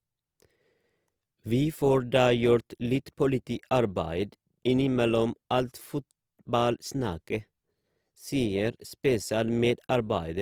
- Vi får da gjort litt politiarbeid innimellom alt fotballsnakket, sier spesialmedarbeider